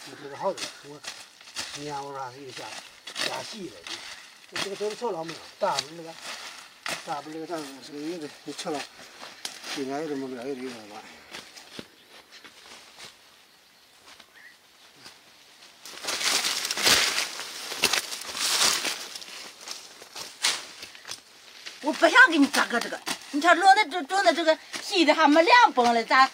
是好点。我今天我说又下下细了，这个都是错了没有？大门那个，大不了这个，这个有的你错了，今年有的目标有的又没吧。我不想给你扎个这个，你瞧，的这种的这个细的还没两崩嘞，咱